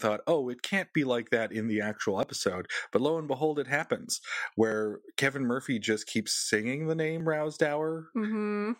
thought, oh, it can't be like that in the actual episode. But lo and behold, it happens where Kevin Murphy just keeps singing the name Rowsdower. Mm-hmm.